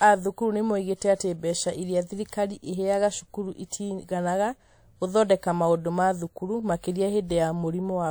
a thukuru nĩ moigĩte atĩ mbeca iria thirikari ĩheaga cukuru itiiganaga gũthondeka maũndũ ma thukuru, makĩria hĩndĩ ya mũrimũ wa